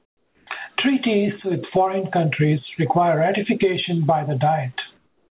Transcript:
Treaties with foreign countries require ratification by the Diet.